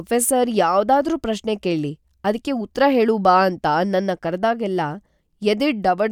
professor ಯಾವ್ದಾದ್ರೂ ಪ್ರಶ್ನೆ ಕೇಳಿ ಅದ್ಕೆ ಉತ್ರ ಹೇಳು ಬಾ ಅಂತ ನನ್ನ ಕರ್ದಾಗೆಲ್ಲ ಎದೆ ಡವಡವ